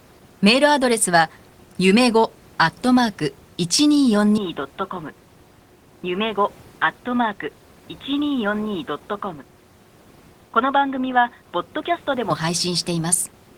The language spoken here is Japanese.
メールアドレスは、夢語アットマーク 1242.com 夢語アットマーク 1242.com この番組は、ポッドキャストでも配信しています。